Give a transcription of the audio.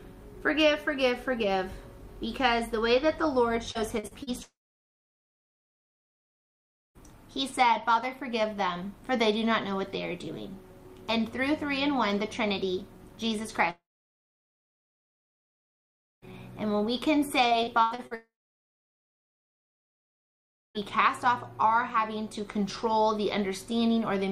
Forgive, forgive, forgive. Because the way that the Lord shows his peace he said, Father, forgive them, for they do not know what they are doing. And through three and one, the Trinity, Jesus Christ And when we can say, Father, forgive we cast off our having to control the understanding or the